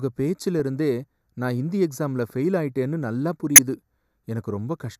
பேச்சுல இருந்தே நான் ஹிந்தி எக்ஸாம்ல ஃபெயில் ஆயிட்டேன்னு நல்லா புரியுது, எனக்கு ரொம்ப